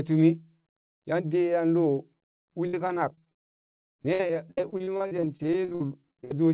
tumi yan deya lo uli kanak ne ya ɗe uli nwa den sheye lul ya doshi